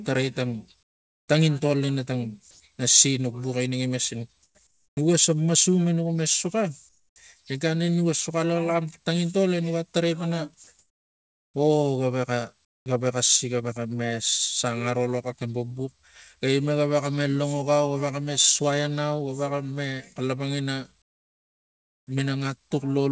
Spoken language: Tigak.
tarai tang tangintol ina tang nasi nuk vuxi ina gima sinuk nuga se masum e nuga me soxo e gan ini nuga suxa tangintol e nuga tarai pana vo o gavexa gavexa gavenca me sang aro lo xaktang bubux ga ima gavexa langokau ga vexa ma suai au